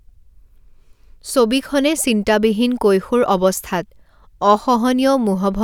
ছবিখনে চিন্তাবিহীন কৈশোৰ অৱস্থাত অসহনীয় মোহভংগ